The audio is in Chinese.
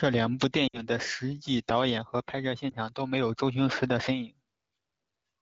这两部电影的实际导演和拍摄现场都没有周星驰的身影。